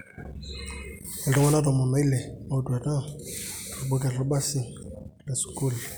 Iltunganak tomon oile etwata tobuket lo basi le sukul